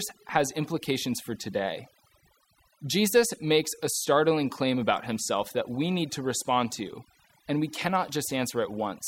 has implications for today. Jesus makes a startling claim about himself that we need to respond to, and we cannot just answer it once.